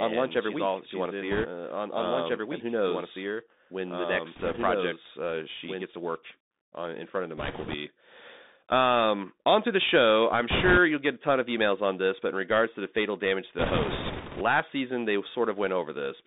and she's all she's in uh, on on lunch every week if you want to see her. Um, and who knows when the next uh, project uh, she gets to work on in front of the mic will be. Um, on to the show. I'm sure you'll get a ton of emails on this, but in regards to the fatal damage to the host, Last season, they sort of went over this.